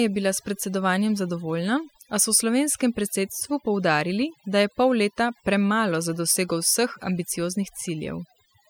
je bila s predsedovanjem zadovoljna, a so v slovenskem predsedstvu poudarili, da je pol leta premalo za dosego vseh ambicioznih ciljev.